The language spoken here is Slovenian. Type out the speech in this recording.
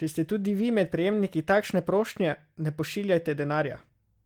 Če ste tudi vi med prejemniki takšne prošnje, ne pošiljajte denarja!